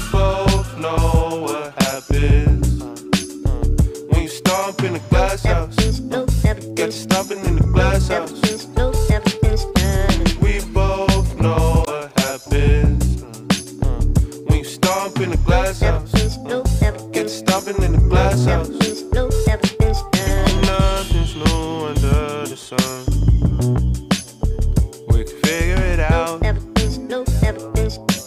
know what happens when you stomp in the glass house. stomping in the glass house. No we both know what happens when you stomp in the glass house. Get stomping in the glass house. son. We can figure it out.